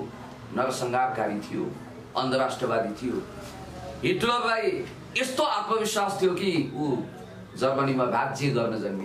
नरसङ्घारकारी थियो अन्धराष्ट्रवादी थियो हिटलरलाई यस्तो आत्मविश्वास थियो कि ऊ जर्मनीमा राज्य गर्न